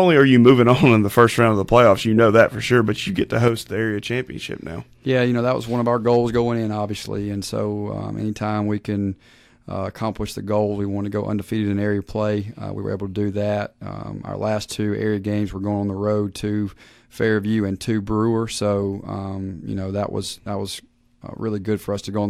only are you moving on in the first round of the playoffs, you know that for sure, but you get to host the area championship now. Yeah, you know that was one of our goals going in, obviously, and so um, anytime we can. Uh, accomplish the goal. We want to go undefeated in area play. Uh, we were able to do that. Um, our last two area games were going on the road to Fairview and to Brewer, so um, you know that was that was uh, really good for us to go on